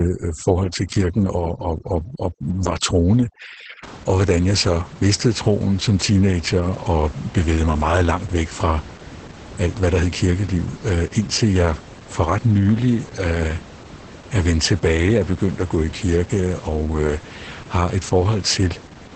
øh, forhold til kirken og, og, og, og var troende. Og hvordan jeg så mistede troen som teenager og bevægede mig meget langt væk fra alt, hvad der hed kirkeliv, øh, indtil jeg for ret nylig øh, er vendt tilbage, er begyndt at gå i kirke og har et forhold til,